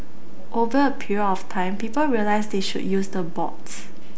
over a period of time people realise they should use the boards